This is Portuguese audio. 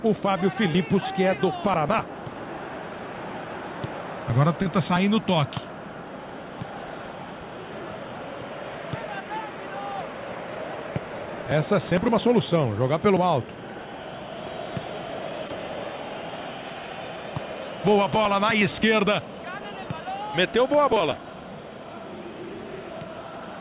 o Fábio Filipos, que é do Paraná. Agora tenta sair no toque. Essa é sempre uma solução, jogar pelo alto. Boa bola na esquerda. Meteu boa bola.